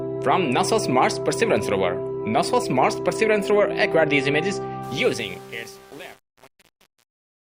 from NASA's Mars Perseverance rover. NASA's Mars Perseverance rover acquired these images using its left Mastcam Z camera.